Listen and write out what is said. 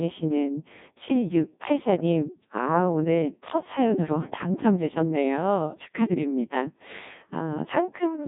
보내시는 7684님. 아, 오늘 첫 사연으로 당첨되셨네요. 축하드립니다. 아, 상큼